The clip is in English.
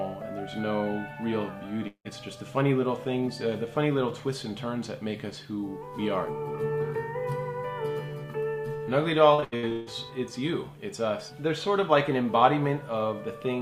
and there's no real beauty. It's just the funny little things, uh, the funny little twists and turns that make us who we are. An ugly doll is it's you, it's us. They're sort of like an embodiment of the things